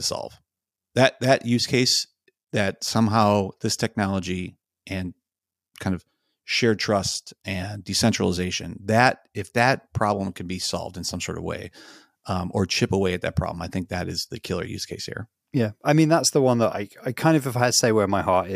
solve. That that use case that somehow this technology and kind of shared trust and decentralization that if that problem can be solved in some sort of way um, or chip away at that problem i think that is the killer use case here yeah, I mean that's the one that I, I kind of if I had to say where my heart